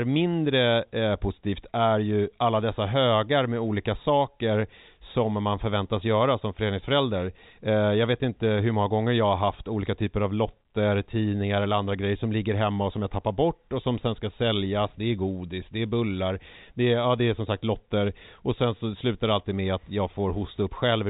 mindre eh, positivt är ju alla dessa högar med olika saker som man förväntas göra som föreningsförälder. Eh, jag vet inte hur många gånger jag har haft olika typer av lotter, tidningar eller andra grejer som ligger hemma och som jag tappar bort och som sen ska säljas. Det är godis, det är bullar, det är, ja, det är som sagt lotter och sen så slutar det alltid med att jag får hosta upp själv